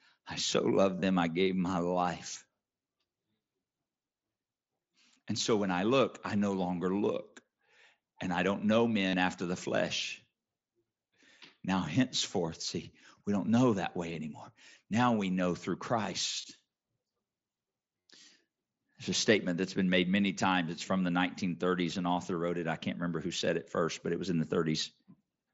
I so love them, I gave my life. And so when I look, I no longer look. And I don't know men after the flesh. Now, henceforth, see, we don't know that way anymore. Now we know through Christ. It's a statement that's been made many times. It's from the 1930s. An author wrote it. I can't remember who said it first, but it was in the 30s.